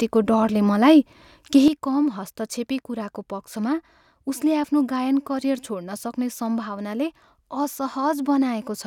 डरले मलाई केही कम हस्तक्षेपी कुराको पक्षमा उसले आफ्नो गायन करियर छोड्न सक्ने सम्भावनाले असहज बनाएको